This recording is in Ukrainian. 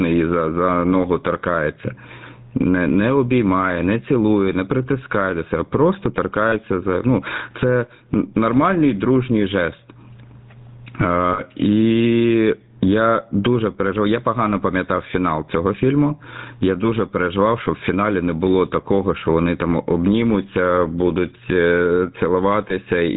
її за за ногу торкається, не не обіймає, не цілує, не притискає до себе, просто торкається за. Ну, Це нормальний дружній жест. А, е, І я дуже переживав. Я погано пам'ятав фінал цього фільму. Я дуже переживав, щоб в фіналі не було такого, що вони там обнімуться, будуть е, цілуватися